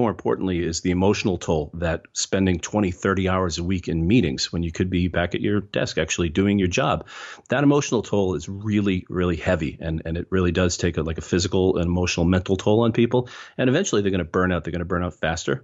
more importantly is the emotional toll that spending 20, 30 hours a week in meetings when you could be back at your desk actually doing your job. That emotional toll is really, really heavy. And, and it really does take a, like a physical and emotional, mental toll on people. And eventually they're going to burn out. They're going to burn out faster